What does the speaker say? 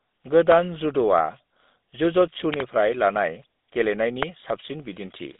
गोदान जुद'आ जजत्सुनिफ्राय लानाय गेलेनायनि साबसिन बिदिन्थि।